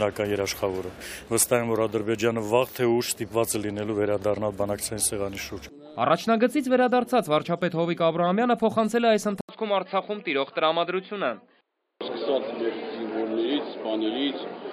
հիմնական երաշխավորը։ Վստահ եմ, որ Ադրբեջանը վաղ թե ուշ ստիպված է լինելու վերադառնալ բանակցային սեղանի շուրջ։ Առաջնագծից վերադարձած վարչապետ Հովիկ Աբրահամյանը փոխանցել է այս ընթացքում Արցախում տիրող տրամադրությունը ստացած զինվորներից, սպաներից,